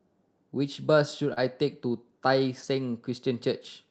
which bus should I take to Tai Seng Christian Church